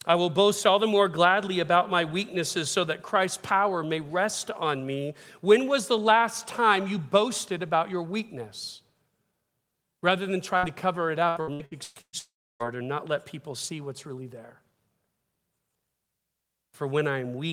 I will boast all the more gladly about my weaknesses so that Christ's power may rest on me. When was the last time you boasted about your weakness? Rather than tried to cover it up or make excuses it or not let people see what's really there. For when I am